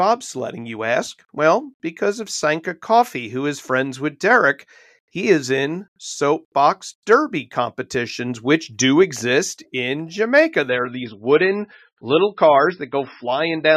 bobsledding, you ask? Well, because of Sanka Coffee, who is friends with Derek he is in soapbox derby competitions, which do exist in Jamaica. There are these wooden little cars that go flying down